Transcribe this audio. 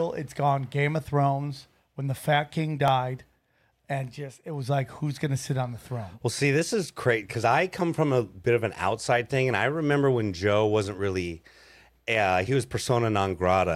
it's gone Game of Thrones when the Fat King died and just it was like who's going to sit on the throne well see this is great because i come from a bit of an outside thing and i remember when joe wasn't really uh, he was persona non grata